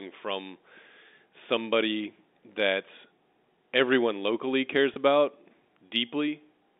from somebody that everyone locally cares about deeply